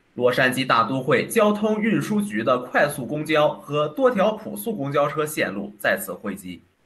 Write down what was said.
洛杉矶大都会交通运输局的快速公交和多条普速公交车线路在此汇集。